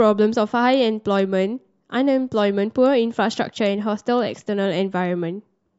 problems of high employment unemployment poor infrastructure and hostile external environment